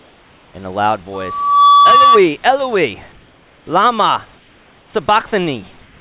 in a loud voice, Eloi, Eloi! Lama Sabachthani,